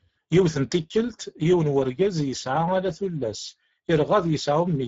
Yiwet n tikkelt, yiwen n urgaz, yesεa ala tullas, yerγa ad yesεu mmi-s,